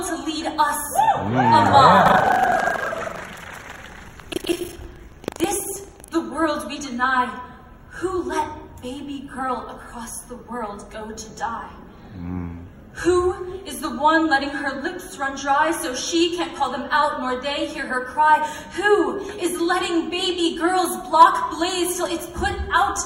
to lead us, mm. a If this is the world we deny, who let baby girl across the world go to die? Mm. Who is the one letting her lips run dry so she can't call them out nor they hear her cry? Who is letting baby girl's block blaze till it's put out